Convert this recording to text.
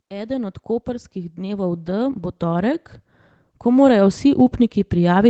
Eden od koprskih dnevov D bo torek, ko morajo vsi upniki prijaviti